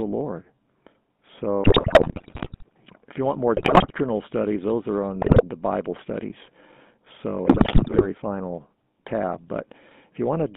the Lord. So, uh, if you want more doctrinal studies, those are on the, on the Bible studies. So that's the very final tab. But if you want to